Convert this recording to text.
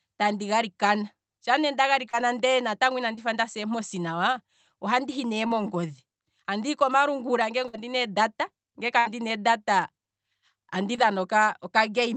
andi galikana. sha nda galikana ndele natango inandi fa ndasa eemposi nawa, ohandi hi ne mongodhi, andihi komalungula ngele ondina ee data. negele kandina e data ohandi dhana oka- oka game